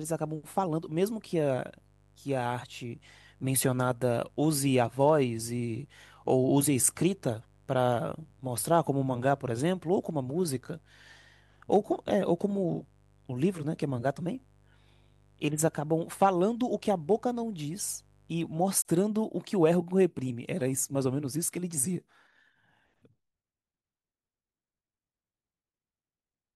eles acabam falando, mesmo que a, que a arte mencionada use a voz e, ou use a escrita para mostrar, como o mangá, por exemplo, ou como a música, ou, co- é, ou como o livro, né, que é mangá também, eles acabam falando o que a boca não diz. E mostrando o que o ego reprime. Era isso, mais ou menos isso que ele dizia.